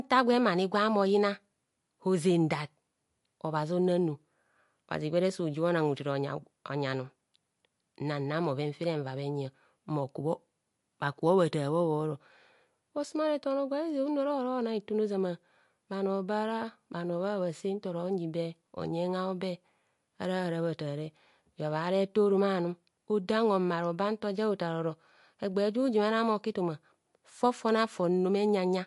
bhanta gwen ani gwame oyina ozendat obhazi onanu obhazi gwere sojubho onang hotere ovonyi anum nnanang bhoven fere nva bhenyio mmokubho bhakubho bhatabho bhoro osumaretono gwa eze uno oro na itune ozama bhanor bara bhano bho habhase ntoro nyibe honyen a'obe ara harabha tare sora hibhabha ara ete orom anum odam homare oba ntoja otaro egbe ja ijumene ame oku etoma fofone a'foum enyanya